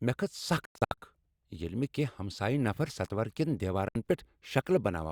مےٚ کھژ سک ژکھ ییٚلہ مےٚ کیٚنہہ ہمسایہ نفر ستور کین دیوارن پیٹھ شکلہ بناوان